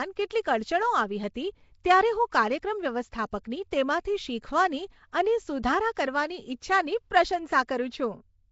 કેટલીક અડચણો આવી હતી, ત્યારે હું કાર્યક્રમ વ્યવસ્થાપકની તેમાંથી શીખવાની અને સુધારા કરવાની ઇચ્છાની પ્રશંસા કરું છું.